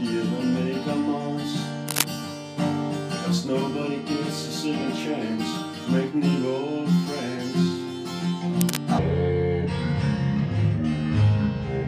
forgive and make a mess. Cause nobody gets to see